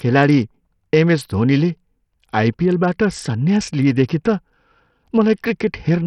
खेलाडी एमएस धोनीले आइपिएलबाट सन्यास लिएदेखि त मलाई क्रिकेट हेर्नै